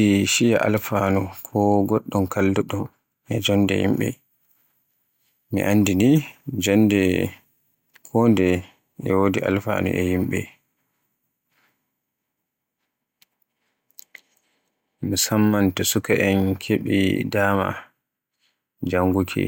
shiya alfanu ko goddum kalluɗun e jonde yimɓe. Mi anndi ni jannde kondeye e wodi alfanu e yimɓe. Musamman to sukaen keɓi dama jannguki